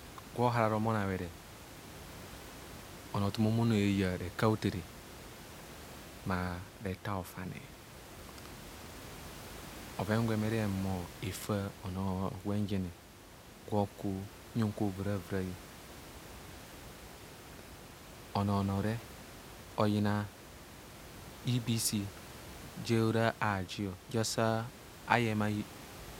Oyina bhoven fa ohara ohumoonabhene onothum a hohumono eyaa reka a hothene, maa reja hojane bhoven gwen ehurra ehumo efaa onoo gwe njene oku huyang kwe a hovirai. Ono- oho- no re oyina ibiisi je ora aji o, je osa ayemo o